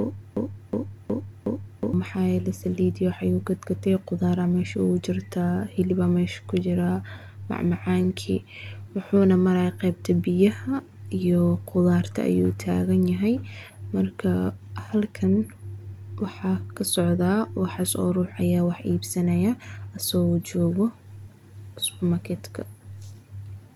mahayele salit iyo wax ayu gatgatee iyo qudar aya mesha ogujirta, macmacanki wuxuna maraya gebta biyaha iyo qydarta ayu taganyahay, marka markan waxa kasocda waxas oo rux aya wax ibsanaya asago jogoo supermarket.